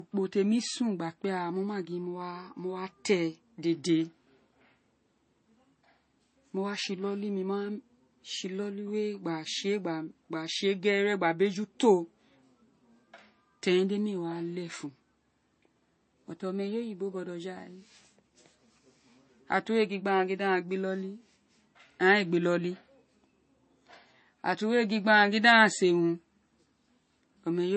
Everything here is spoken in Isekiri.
ukpo temi sun gba kpe ara mo ma gin mo wa ti éè dèdè mo wa tsi iloli mí tsi iloli we gba tse gba gba tsi eê gérè gba gbeju to terí mí éè si ra lèfùn oma eyewe oyibo botoja we ira tí wi ee gin gbi aghan gin dí a gbi iloli aghan eê gbi iloli ira tí we gin gba ighan dí a ra si eê urun ọma eye